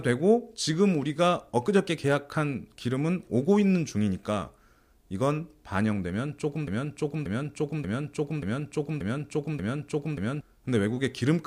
되고 지금 우리가 엊그저께 계약한 기름은 오고 있는 중이니까 이건 반영되면 조금 더 근데 외국의 기름값이